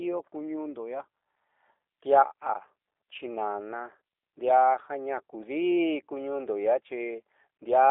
iio ku ñuundo i'ia tia'a chinana ndiaa ju akuudi'i ku ñuundo i'ia xi ndiaá